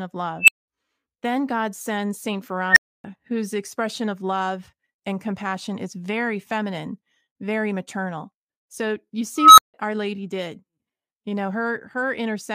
of love. Then God sends Saint Veronica, whose expression of love and compassion is very feminine, very maternal. So you see Our Lady did. You know, her her intercession